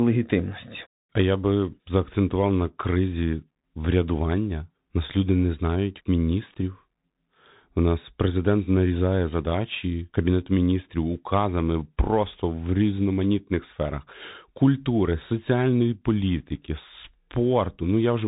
легітимності. А я би заакцентував на кризі врядування. Нас люди не знають міністрів. У нас президент нарізає задачі Кабінету міністрів указами просто в різноманітних сферах культури, соціальної політики, спорту. Ну я вже